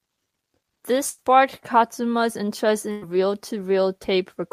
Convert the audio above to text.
This sparked Katsuma's interest in reel-to-reel tape